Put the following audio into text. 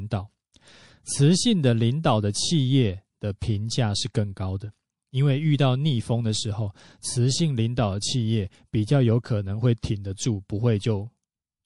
导。磁性的领导的企业的评价是更高的，因为遇到逆风的时候，磁性领导的企业比较有可能会挺得住，不会就